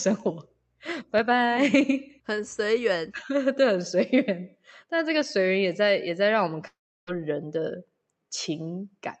生活，拜拜，很随缘，对，很随缘。但这个随缘也在也在让我们看人的情感，